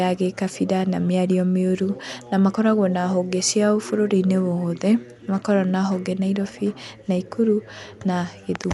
ya gĩkabira na mĩario mĩũru. Na makoragwo na honge ciao bũrũri-inĩ wothe nĩ makoragwo na honge Nairobi, Naikuru na